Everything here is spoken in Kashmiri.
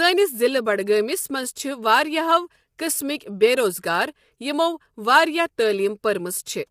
سٲنِس ضلع بڈگٲمِس منٛز چھِ واریاہو قٕسمٕکۍ بےٚ روزگار یِمو واریاہ تعلیٖم پٔرمٕژ چھےٚ۔